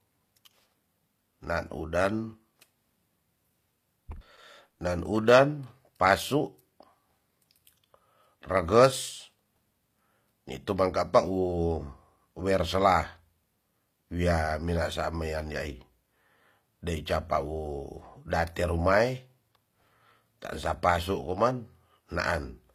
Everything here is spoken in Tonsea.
na udan nan udan pasu reges nitu bangkapa u uwer sela wia minaasa wian yaai dei capa wo date rumae tansa pasu koman naan